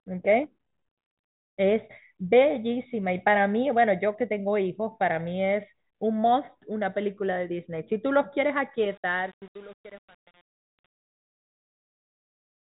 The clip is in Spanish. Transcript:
¿ok? Es bellísima y para mí, bueno, yo que tengo hijos, para mí es un must una película de Disney. Si tú los quieres aquietar, si tú los quieres mantener sentados mientras tú haces cualquier cosa,